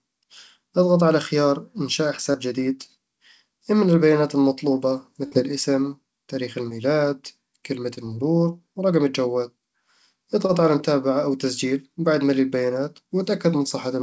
"اضغط على خيار "إنشاء حساب جديد املأ البيانات المطلوبة، مثل الاسم، تاريخ الميلاد، كلمة المرور، ورقم الجوال اضغط على "متابعة" أو "تسجيل" بعد ملء البيانات وتأكد من صحة